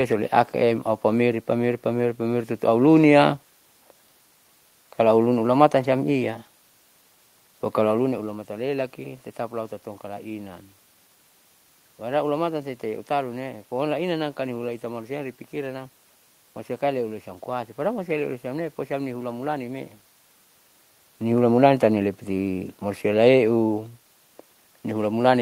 oleakaem pameri pameri pameri pameri tutuau lunia kaloa uluni ulamatam siam iya pokalo auluni ulamatalelaki tetap lau tatongka lainan. alaulamatan siite utalune'e ponya lainanam kalo ina itamalu siam ripikiranam malusia kalo au lesiam koasi padahal masele loisiamne hulamulaninee nihulamulanin tauni lepeti malusia laheu nihula mulani